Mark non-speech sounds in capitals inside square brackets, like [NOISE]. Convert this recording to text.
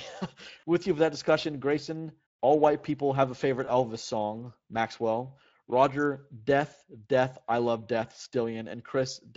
[LAUGHS] with you for that discussion, Grayson. All white people have a favorite Elvis song. Maxwell. Roger, Death, Death, I Love Death, Stillion, and Chris,